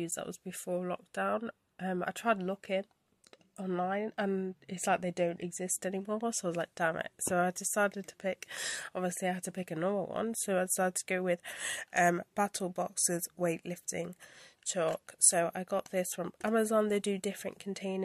use that was before lockdown. Um, I tried looking online and it's like they don't exist anymore. So I was like, damn it. So I decided to pick. Obviously, I had to pick a normal one. So I decided to go with um Battlebox's weightlifting chalk. So I got this from Amazon. They do different containers.